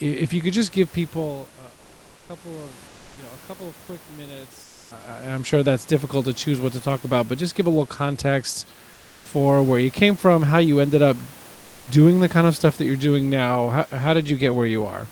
if you could just give people a, a, a couple of you know a couple of quick minutes uh, i'm sure that's difficult to choose what to talk about but just give a little context for where you came from how you ended up doing the kind of stuff that you're doing now how, how did you get where you are